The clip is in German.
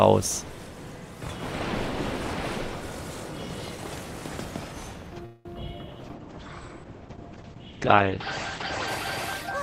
raus. Geil.